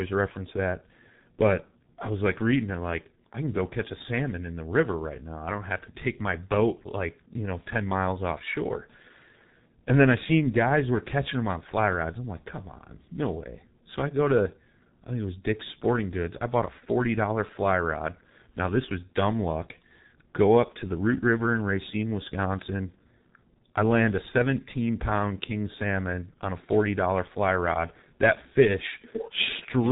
reference that. But I was like reading it, like, I can go catch a salmon in the river right now. I don't have to take my boat like, you know, 10 miles offshore. And then I seen guys were catching them on fly rods. I'm like, come on, no way. So I go to, I think it was Dick's Sporting Goods. I bought a $40 fly rod. Now, this was dumb luck. Go up to the Root River in Racine, Wisconsin I land a 17 pound king salmon on a $40 fly rod. That fish stripped,